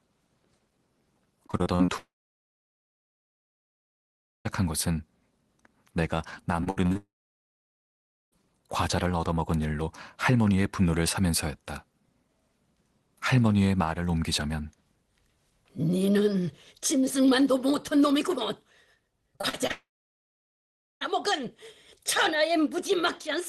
그러던 두 시작한 것은 내가 남모르는 과자를 얻어먹은 일로 할머니의 분노를 사면서였다. 할머니의 말을 옮기자면 니는 짐승만도 못한 놈이구먼. 과자 팔아먹은 천하의 무지막지한